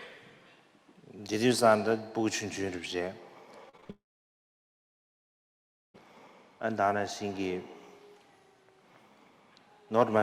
Did you understand that Buchun Junrubje, and Dana Singi, not